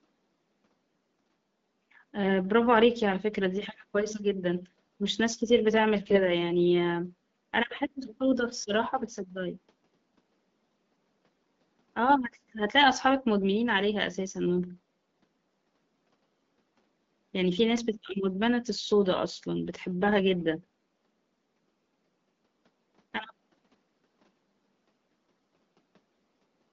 آه برافو عليكي على فكره دي حاجه كويسه جدا مش ناس كتير بتعمل كده يعني آه انا بحب الصودا الصراحه بتصدقي اه هت- هتلاقي اصحابك مدمنين عليها اساسا ممكن يعني في ناس بتبقى مدمنه الصودا اصلا بتحبها جدا انا